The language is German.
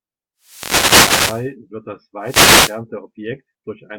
Dabei wird das weit entfernte Objekt durch